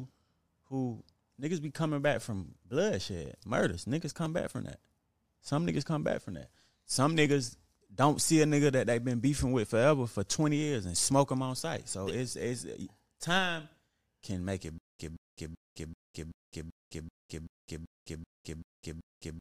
who niggas be coming back from bloodshed, murders. Niggas come back from that. Some niggas come back from that. Some niggas don't see a nigga that they've been beefing with forever for 20 years and smoke them on sight. So it's it's time can make it